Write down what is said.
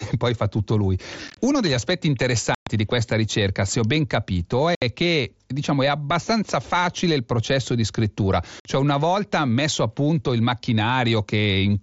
e poi fa tutto lui. Uno degli aspetti interessanti di questa ricerca, se ho ben capito, è che diciamo, è abbastanza facile il processo di scrittura, cioè una volta messo a punto il macchinario che include